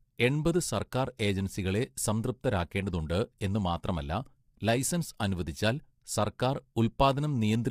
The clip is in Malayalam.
എണ്പത് സർക്കാർ ഏജൻസികളെ സംതൃപ്തരാക്കേണ്ടതുണ്ട് എന്നു മാത്രമല്ല ലൈസൻസ് അനുവദിച്ചാൽ സർക്കാർ ഉൽപ്പാദനം